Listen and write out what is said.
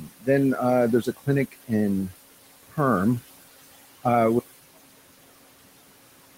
Then uh, there's a clinic in Perm, uh, which